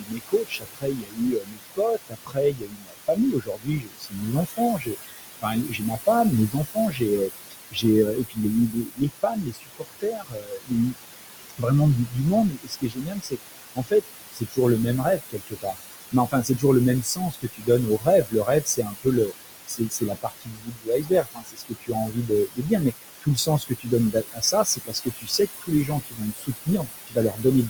mes coachs après il y a eu euh, mes potes après il y a eu ma famille aujourd'hui j'ai aussi mes enfants j'ai enfin j'ai ma femme mes enfants j'ai euh, j'ai et puis il y a eu les, les fans les supporters il y a eu vraiment du, monde. Et, ce qui est génial, c'est qu'en fait, c'est toujours le même rêve quelque part. Mais enfin, c'est toujours le même sens que tu donnes au rêve. Le rêve, c'est un peu le, c'est la partie visible de l'iceberg. Enfin, c'est ce que tu as envie de, de, dire. Mais tout le sens que tu donnes à ça, c'est parce que tu sais que tous les gens qui vont te soutenir, tu vas leur donner